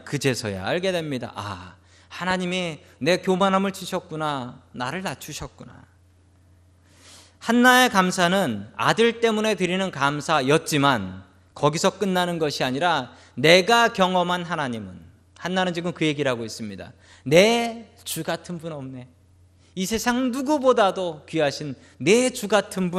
그제서야 알게 됩니다. 아 하나님이 내 교만함을 치셨구나 나를 낮추셨구나. 한나의 감사는 아들 때문에 드리는 감사였지만 거기서 끝나는 것이 아니라 내가 경험한 하나님은 한나는 지금 그 얘기를 하고 있습니다. 내 주 같은 분 없네. 이 세상 누구보다도 귀하신 내 주 같은